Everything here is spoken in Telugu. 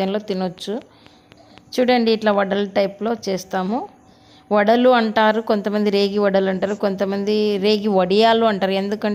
తినొచ్చు చూడండి ఇట్లా వడలు టైప్లో చేస్తాము వడలు అంటారు కొంతమంది రేగి వడలు అంటారు కొంతమంది రేగి వడియాలు అంటారు ఎందుకంటే